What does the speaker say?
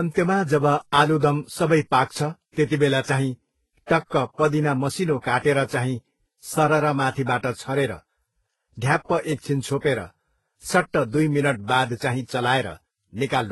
अन्त्यमा जब आलुदम सबै पाक्छ त्यतिबेला चाहिँ टक्क पदिना मसिनो काटेर चाहिँ सरर माथिबाट छरेर, ढ्याप्प एकछिन छोपेर सट्ट दुई मिनटबाद चाहिँ चलाएर